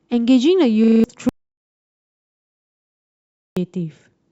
engaging the youth through initiative